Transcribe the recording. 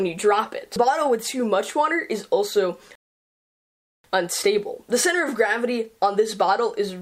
you drop it. A bottle with too much water is also unstable. The center of gravity on this bottle is